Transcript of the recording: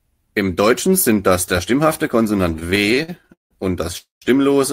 Im Deutschen sind das der stimmhafte Konsonant „w“ und das stimmlose